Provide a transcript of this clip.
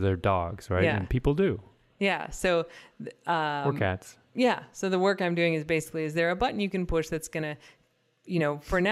their dogs, right? Yeah. And people do. Yeah. So, um, or cats. Yeah. So the work I'm doing is basically, is there a button you can push that's going to, you know, for